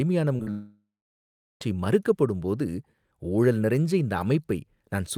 அடிமையானவங்களுக்கு சிகிச்சை மறுக்கப்படும்போது ஊழல் நிறைஞ்ச இந்த அமைப்பை நான்